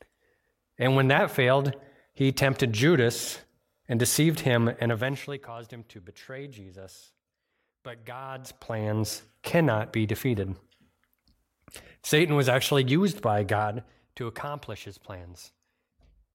And when that failed, he tempted Judas and deceived him and eventually caused him to betray Jesus. But God's plans cannot be defeated. Satan was actually used by God to accomplish his plans.